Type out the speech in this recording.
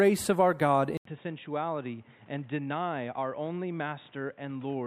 grace of our God into sensuality and deny our only Master and Lord,